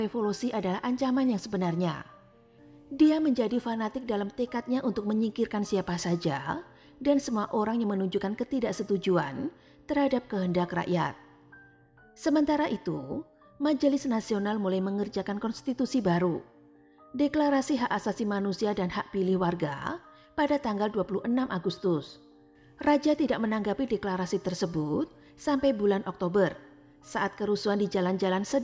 revolusi adalah ancaman yang sebenarnya. Dia menjadi fanatik dalam tekadnya untuk menyingkirkan siapa saja dan semua orang yang menunjukkan ketidaksetujuan terhadap kehendak rakyat. Sementara itu, Majelis Nasional mulai mengerjakan konstitusi baru Deklarasi Hak Asasi Manusia dan Hak Pilih Warga pada tanggal 26 Agustus. Raja tidak menanggapi deklarasi tersebut sampai bulan Oktober saat kerusuhan di jalan-jalan sedang